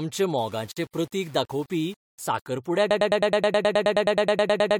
आमच्या मोगाचें प्रतीक दाखोवपी साकरपुड्याक